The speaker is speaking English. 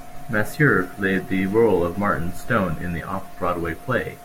Masur played the role of Martin Stone in the off-Broadway play